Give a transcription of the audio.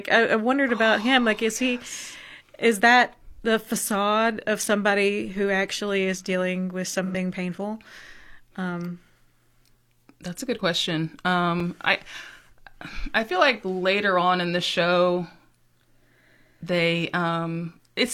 I, I wondered about oh, him. Like, is yes. he, is that the facade of somebody who actually is dealing with something painful? Um, that's a good question. Um, I I feel like later on in the show, they um, it